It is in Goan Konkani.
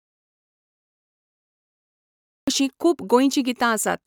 अशीं खूब गोंयची गितां आसात.